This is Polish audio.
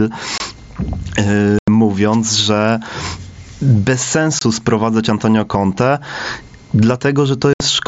mówiąc, że bez sensu sprowadzać Antonio Conte, dlatego że to jest